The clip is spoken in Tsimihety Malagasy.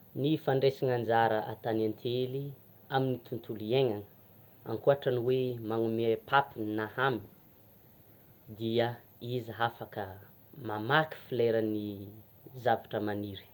Ny fandraisana anjara atan'ny antely amin'ny tontonlo hiainana ankoatra ny hoe manome patiny na haminy dia izy hafaka mamaky fleuran'ny zavatra maniry.